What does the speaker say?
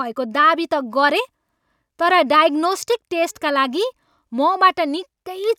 भएको दावी त गरे तर 'डायग्नोस्टिक टेस्ट' का लागि मबाट निकै